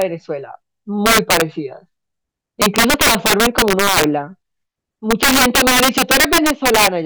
Venezuela, muy parecidas. Incluso hasta la forma en cómo uno habla. Mucha gente me ha dicho, tú eres venezolana,